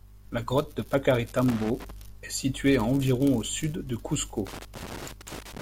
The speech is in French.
La grotte de Pacaritambo est située à environ au Sud de Cuzco.